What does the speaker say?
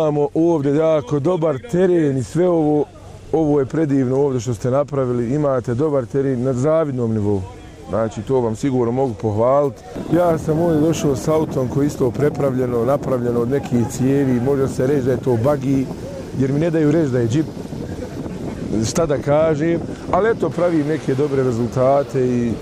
imamo ovdje jako dobar teren i sve ovo, ovo je predivno ovdje što ste napravili, imate dobar teren na zavidnom nivou. Znači, to vam sigurno mogu pohvaliti. Ja sam ovdje došao s autom koji je isto prepravljeno, napravljeno od neke cijevi. Možda se reći da je to bagi, jer mi ne daju reći da je džip. Šta da kažem, ali eto, pravim neke dobre rezultate i